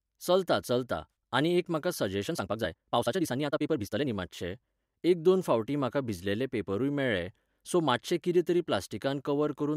चलतां चलतां आनी एक म्हाका सजेशन सांगपाक जाय, पावसाच्या दिसांनी आतां पेपर भिजतले न्ही मातशे? एक दोन फावटी म्हाका भिजलले पेपरूय मेळ्ळे , सो मातशें कितें तरी प्लास्टिकान कवर करून